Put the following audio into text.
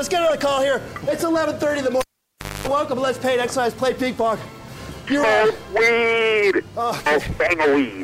let's get another call here. It's 11.30 in the morning. Welcome to Let's an Exercise Play Ping Pong. You're on. weed. Oh, okay. a weed.